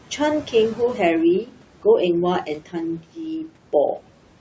Chan Keng Howe Harry Goh Eng Wah and Tan Gee Paw